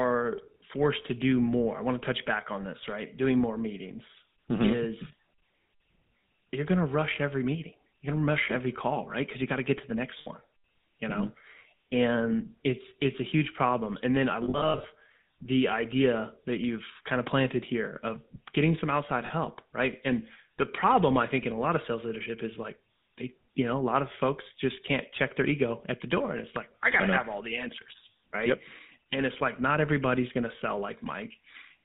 are forced to do more, I want to touch back on this, right? Doing more meetings mm-hmm. is you're going to rush every meeting you're going to rush every call, right? Because you got to get to the next one, you know? Mm-hmm. And it's, it's a huge problem. And then I love the idea that you've kind of planted here of getting some outside help, right? And the problem I think in a lot of sales leadership is like they, you know, a lot of folks just can't check their ego at the door. And it's like, I got to have all the answers, right? Yep. And it's like, not everybody's going to sell like Mike